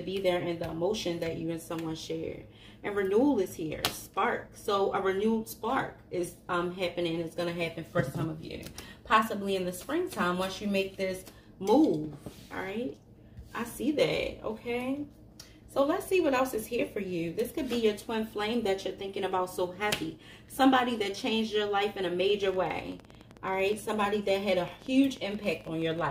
be there and the emotion that you and someone shared. And renewal is here, spark. So a renewed spark is um, happening. It's going to happen for some of you. Possibly in the springtime once you make this move, all right? I see that, okay? So let's see what else is here for you. This could be your twin flame that you're thinking about so heavy. Somebody that changed your life in a major way all right? Somebody that had a huge impact on your life